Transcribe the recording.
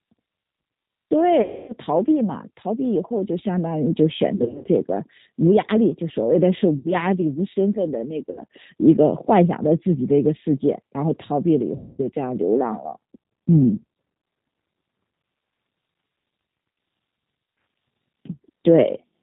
对，逃避嘛，逃避以后就相当于就选择了这个无压力，就所谓的是无压力、无身份的那个一个幻想的自己的一个世界，然后逃避了以就这样流浪了。嗯，对，